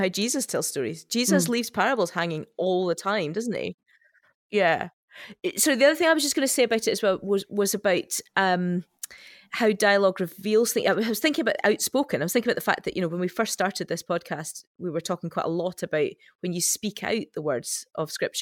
how Jesus tells stories? Jesus mm. leaves parables hanging all the time, doesn't he? Yeah. So the other thing I was just going to say about it as well was was about um, how dialogue reveals things. I was thinking about outspoken. I was thinking about the fact that you know when we first started this podcast, we were talking quite a lot about when you speak out the words of scripture.